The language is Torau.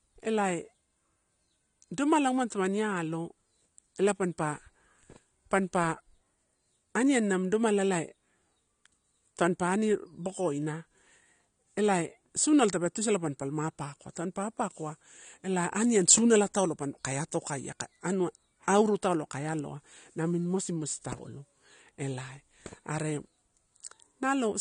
elae, domala umano tamani alo ela panpa, panpa aniani namini domai a elae tampa ani bokoina, elae sunala tape tuisala pampa lama appakoa, tampa appakoa, ela anianisunala taulo kai atokaia. Kai, anua anua taulo kai aloa namini mosimosi taulo elae. Are nalo